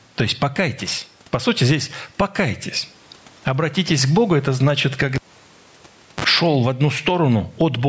То есть покайтесь. По сути, здесь покайтесь. Обратитесь к Богу – это значит, когда шел в одну сторону от